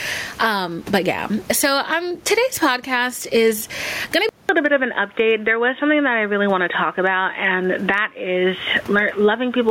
Um, but yeah. So um today's podcast is gonna be a little bit of an update. There was something that I really want to talk about, and that is le- loving people